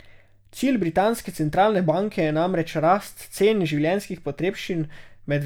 Cilj britanske centralne banke je namreč rast cen življenjskih potrebščin med